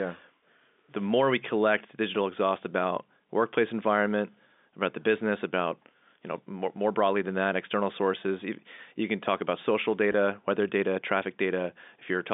Yeah. The more we collect digital exhaust about workplace environment, about the business, about you know, more, more broadly than that, external sources. You, you can talk about social data, weather data, traffic data. If you're